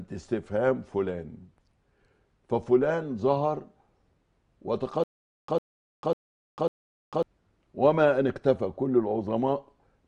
استفهام فلان ففلان ظهر وتقدم وما أن اكتفى كل العظماء